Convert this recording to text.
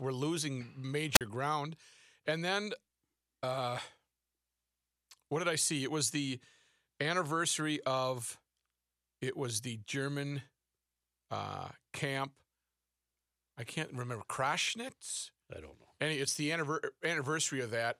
We're losing major ground. And then uh, what did I see? It was the anniversary of it was the German uh, camp. I can't remember Kraschnitz I don't know. And it's the anniversary of that,